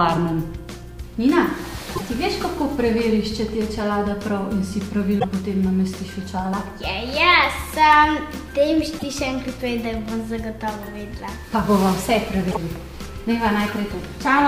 varnem. Nina, ti veš, kako preveriš, če ti je čalada prav in si pravilno potem namestiš očala? Ja, ja, sem. Dejim ti še enkrat povedi, da bom zagotovo vedla. Pa bova vse preverili. Neva najprej to čalo